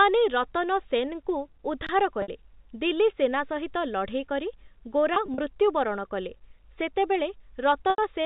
ରତନ ସେନ୍‌ଙ୍କୁ ଉଦ୍ଧାର କଲେ, ଦିଲ୍ଲୀ ସେନା ସହିତ ଲଢ଼େଇ କରି ଗୋରା ମୃତ୍ୟୁବରଣ କଲେ, ସେତେବେଳେ ରତନ